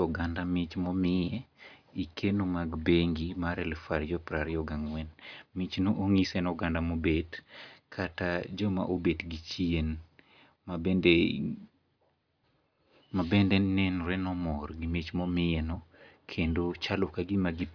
oganda mich momiye e keno mag bengi mar alufu ariyo prariyo gang'wen. Michno onyise ne oganda mobet kata joma obet gi chien ma bende ma bende nenore ni omor gi mich momiyeno kendo chako kagima